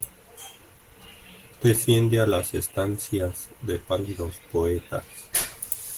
Desciende a las estancias de pálidos poetas.